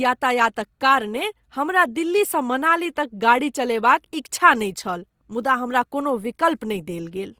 यातायातक कारणेँ हमरा दिल्लीसँ मनाली तक गाड़ी चलयबाक इच्छा नहि छल, मुदा हमरा कोनो विकल्प नहि देल गेल।